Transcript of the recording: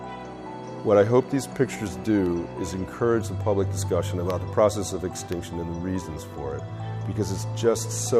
What I hope these pictures do is encourage the public discussion about the process of extinction and the reasons for it, because it's just so